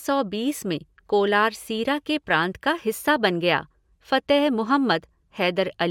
सौ बीस में कोलार सीरा के प्रांत का हिस्सा बन गया, फ़तेह मुहम्मद, हैदर